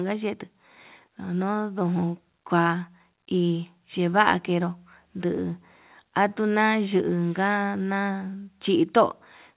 yee tunuu ndon kua ichivakeró, nduu atunan yunka na'a chito'o